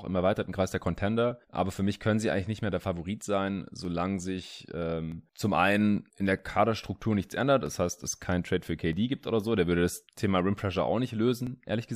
im erweiterten Kreis der Contender, aber für mich können sie eigentlich nicht mehr der Favorit sein, solange sich ähm, zum einen in der Kaderstruktur nichts ändert. Das heißt, es kein Trade für KD gibt oder so. Der würde das Thema Rim Pressure auch nicht lösen, ehrlich